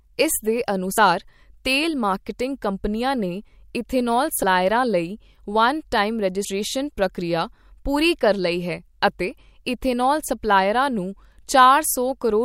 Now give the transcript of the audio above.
ਇਸ ਦੇ ਅਨੁਸਾਰ, ਤੇਲ ਮਾਰਕੀਟਿੰਗ ਕੰਪਨੀਆਂ ਨੇ ਇਥਨੌਲ ਸਪਲਾਇਰਾਂ ਲਈ ਵੰਨ ਟਾਈਮ ਰਜਿਸਟ੍ਰੇਸ਼ਨ ਪ੍ਰਕਿਰਿਆ ਪੂਰੀ ਕਰ ਲਈ ਹੈ ਅਤੇ ਇਥਨੌਲ ਸਪਲਾਇਰਾਂ ਨੂੰ ਚਾਰ ਸੌ ਕਰੋੜ